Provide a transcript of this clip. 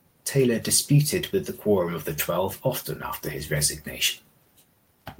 Taylor disputed with the Quorum of the Twelve often after his resignation.